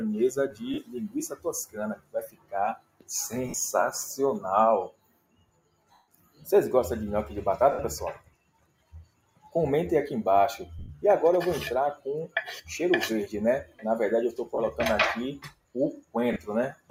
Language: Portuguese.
bolonhesa de linguiça toscana que vai ficar sensacional. Vocês gostam de nhoque de batata, pessoal? Comentem aqui embaixo e agora eu vou entrar com cheiro verde, né? Na verdade eu estou colocando aqui o coentro, né?